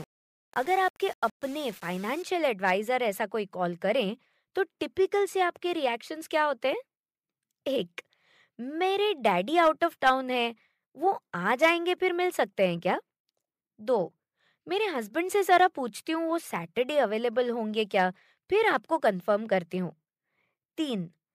हूँ। अगर आपके अपने फाइनेंशियल एडवाइजर ऐसा कोई कॉल करें, तो टिपिकल से आपके रिएक्शंस क्या होते हैं? एक, मेरे डैडी आउट ऑफ टाउन है, वो आ जाएंगे फिर मिल सकते हैं क्या? दो, मेरे हस्बैंड से जरा पूछती हूँ वो सैटरडे अवेलेबल होंगे क्या, फिर आपको कंफर्म करती हूँ। तीन,